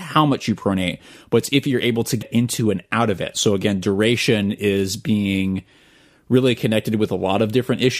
how much you pronate, but if you're able to get into and out of it. So again, duration is being really connected with a lot of different